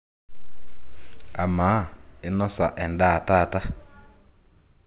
amaa inosa endaa taata?